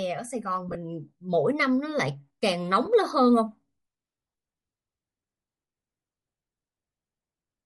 ở Sài Gòn mình mỗi năm nó lại càng nóng lên hơn không